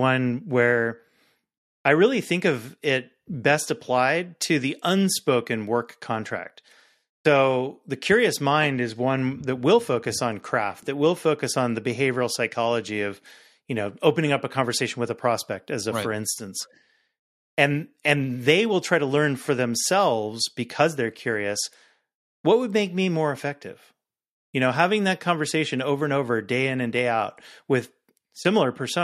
one where I really think of it best applied to the unspoken work contract. So, The Curious Mind is one that will focus on craft, that will focus on the behavioral psychology of, you know, opening up a conversation with a prospect as a right. for instance. And and they will try to learn for themselves because they're curious what would make me more effective? You know, having that conversation over and over, day in and day out, with similar personas.